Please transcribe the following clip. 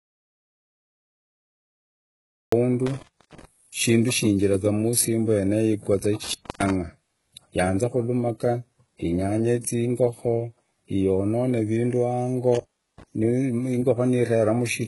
arundu. shindu shinchira mwisimbwa yeneyo shigwa shing’ang’a yaanza hulumaga inyany zingokoo. ionone vindu gango niva ingokoo iveri